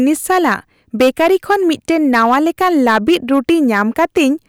ᱡᱤᱱᱤᱥ ᱥᱟᱞᱟᱜ ᱵᱮᱠᱟᱨᱤ ᱠᱷᱚᱱ ᱢᱤᱫᱴᱟᱝ ᱱᱟᱣᱟ ᱞᱮᱠᱟᱱ ᱞᱟᱹᱵᱤᱫ ᱨᱩᱴᱤ ᱧᱟᱢ ᱠᱟᱛᱮᱧ